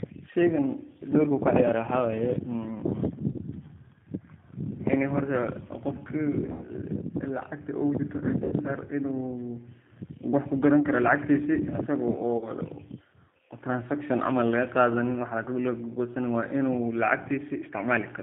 Inii horta qofka mpesa lacagta ogujirta in uu wax kugadani karo lacagtisi asago wax transaction ah lagagosaneyni, wa in uu lacagtisa isticmali